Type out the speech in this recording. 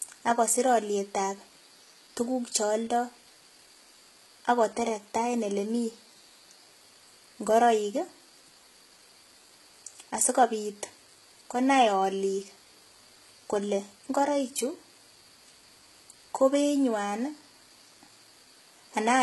akosir alyetab tuguk chealdoo akoterekta en elemii ngoroik asikobit konai aliik kole ngoroichu ko beinywan ii ana